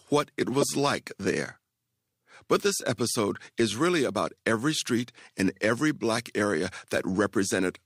what it was like there. But this episode is really about every street in every black area that represented